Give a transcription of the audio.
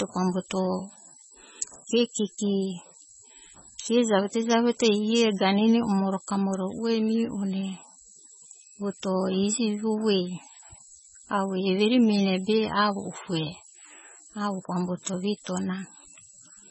pambuto ke kiki. ke javo te javo te ie ganini umoro kamoro ue mihone vuto iji iho vue avo evere mihene be avo ufue avo pambuto vito ona